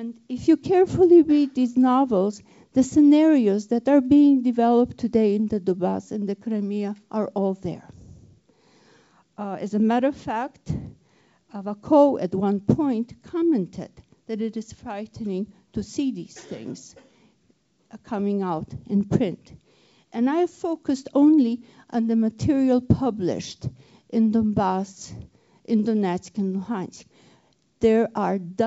if you carefully read these novels, the scenarios that are being developed today in the Donbass and the Crimea are all there. Uh, as a matter of fact, Avako at one point commented that it is frightening to see these things coming out in print. And I focused only on the material published in Donbass, in Donetsk and Luhansk. There are